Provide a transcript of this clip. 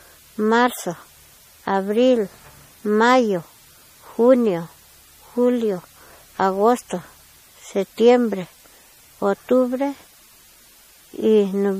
marzo, abril, mayo, junio, julio, agosto, septiembre, ocutbre, y